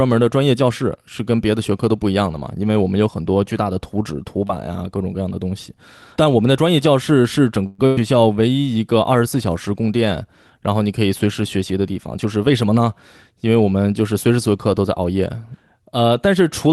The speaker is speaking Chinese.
门的专业教室，是跟别的学科都不一样的嘛，因为我们有很多巨大的图纸、图板呀，各种各样的东西。但我们的专业教室是整个学校唯一一个二十四小时供电，然后你可以随时学习的地方。就是为什么呢？因为我们就是随时随刻都在熬夜。呃，但是除